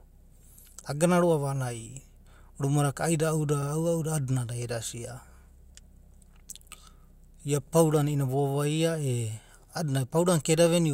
Agana roa’va a’anana ai. ruma da kauda, aida’u da, aua’udana a’adina a’adada ai eda sia, ia paura na iainana vovavaia e a’adina. paurana ka eda veni